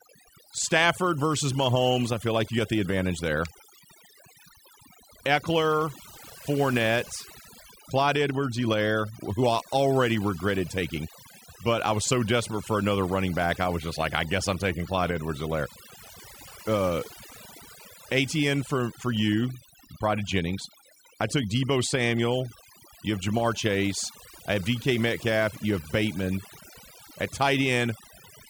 Stafford versus Mahomes, I feel like you got the advantage there. Ekeler, Fournette, Clyde Edwards-Helaire, who I already regretted taking, but I was so desperate for another running back, I was just like, I guess I'm taking Clyde Edwards-Helaire. Uh, ATN for, for you, the pride of Jennings. I took Deebo Samuel. You have Ja'Marr Chase. I have DK Metcalf. You have Bateman. At tight end,